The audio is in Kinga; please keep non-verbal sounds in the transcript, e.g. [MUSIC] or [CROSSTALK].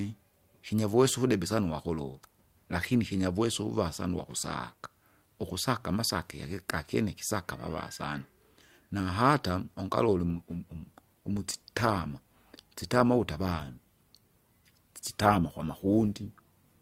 kinyavuweso vudebe sana uwakuluga, lakini kinyavuweso vuva sana uwakusaka, ukusaka amasakege kakyene ikisaka [NOISE] vava sana, [NOISE] na hata, ungalole umu- um- umu- umutsitama. sitama uvuta avana, sitama kwamakundi,